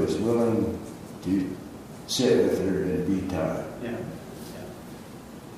was willing to sit with her and be taught. Yeah.